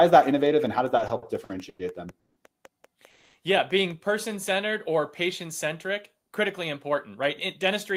is that innovative, and how does that help differentiate them? Yeah, being person centered or patient centric critically important, right? In dentistry